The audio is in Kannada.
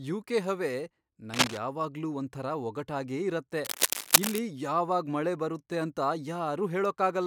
ಯು.ಕೆ. ಹವೆ ನಂಗ್ ಯಾವಾಗ್ಲೂ ಒಂಥರ ಒಗಟಾಗೇ ಇರತ್ತೆ. ಇಲ್ಲಿ ಯಾವಾಗ್ ಮಳೆ ಬರುತ್ತೆ ಅಂತ ಯಾರೂ ಹೇಳೋಕಾಗಲ್ಲ.